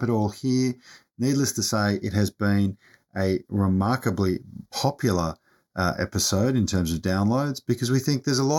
it all here. Needless to say, it has been a remarkably popular uh, episode in terms of downloads because we think there's a lot